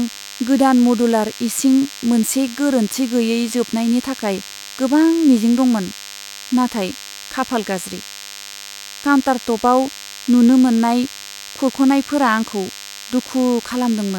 गोदान मडुलार इसिं मोनसे गोरोन्थि गैयै जोबनायनि थाखाय गोबां मिजिं दंमोन, नाथाय खाफाल गाज्रि, काउन्टारटपआव नुनो मोन्नाय खुरख'नायफोरा आंखौ दुखु खालामदोंमोन।